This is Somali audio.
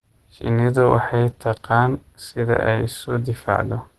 Shinnidu waxay taqaan sida ay isu difaacdo.